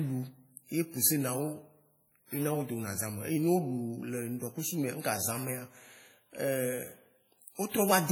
nuɖuɖu ye ƒusena wo ena wo drona zãme. Eyi ne wo ɖu le ŋdɔkusu mea nuka zã mea, wo trɔva